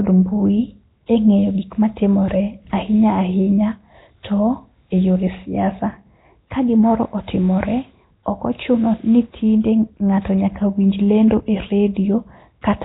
mbui e ng'eyo gik matimore ahinya ahinya to e yore siasa. Ka gimoro otimore, okochuno ni tinde ng'ato nyaka winj lendo e redio kata